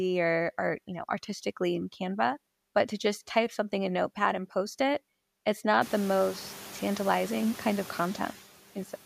or, or you know artistically in Canva, but to just type something in Notepad and post it, it's not the most tantalizing kind of content. Is